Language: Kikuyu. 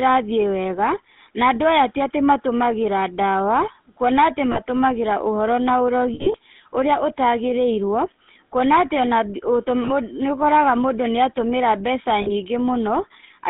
ndĩrathiĩ wega, na andũ aya tiatĩ matũmagĩra ndawa, kuona atĩ matũmagĩra ũhoro na ũrogi, ũrĩa ũtagĩrĩirwo, kuona atĩ ona nĩũkoraga mũndũ nĩatũmĩra mbeca nyingĩ mũno,